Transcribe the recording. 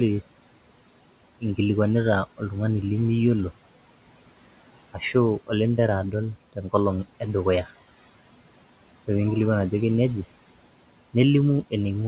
, inkilikwanita oltungani olimiyiolo ashu olintera adol tenkolong edukuya . Ore pinkilikwan ajo keniaji, nelimu eningwaa